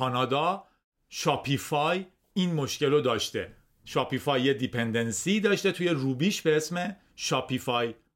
کانادا شاپیفای این مشکل رو داشته شاپیفای یه دیپندنسی داشته توی روبیش به اسم شاپیفای